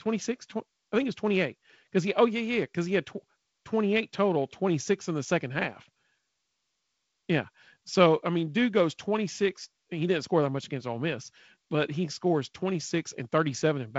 26, 20, I think it's 28 because he, oh, yeah, yeah, because he had tw- 28 total, 26 in the second half. Yeah. So, I mean, dude goes 26. He didn't score that much against Ole Miss, but he scores 26 and 37 in